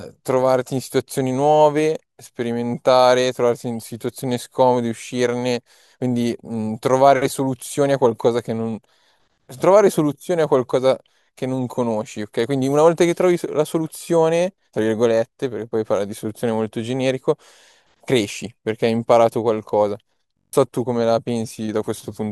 trovarti in situazioni nuove, sperimentare, trovarti in situazioni scomode, uscirne, quindi mh, trovare soluzioni a qualcosa che non Trovare soluzione a qualcosa che non conosci, ok? Quindi una volta che trovi so- la soluzione, tra virgolette, perché poi parla di soluzione molto generico, cresci perché hai imparato qualcosa. so tu come la pensi da questo punto